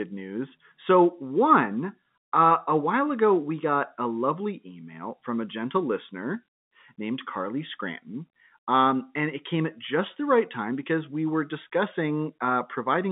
news. So one, uh, a while ago we got a lovely email from a gentle listener named Carly Scranton um, and it came at just the right time because we were discussing uh, providing